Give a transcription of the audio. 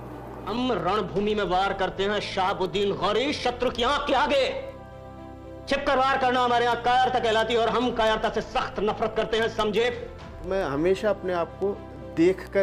हम रणभूमि में वार करते हैं शाहबुद्दीन गौरी शत्रु की आंख के आगे छिपकर वार करना हमारे यहाँ कायरता कहलाती है और हम कायरता से सख्त नफरत करते हैं समझे मैं हमेशा अपने आप को देख